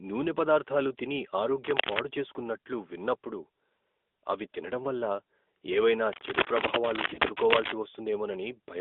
నూనె పదార్థాలు తిని ఆరోగ్యం పాడు చేసుకున్నట్లు విన్నప్పుడు, అవి తినడం వల్ల ఏవైనా చెడు ప్రభావాలు ఎదుర్కోవాల్సి వస్తుందేమోనని